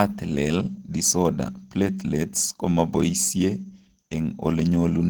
platelel disorder platelets komoboisie eng' elenyolundoo